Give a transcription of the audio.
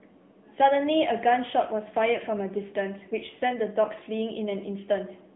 suddenly a gun shot was fired from a distance which sent the dogs fleeing in an instant